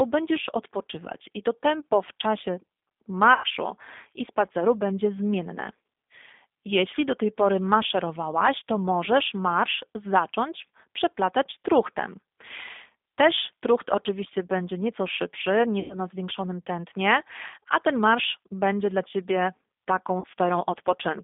będziesz odpoczywać i to tempo w czasie marszu i spaceru będzie zmienne. Jeśli do tej pory maszerowałaś, to możesz marsz zacząć przeplatać truchtem. Też trucht oczywiście będzie nieco szybszy, nieco na zwiększonym tętnie, a ten marsz będzie dla ciebie taką sferą odpoczynku.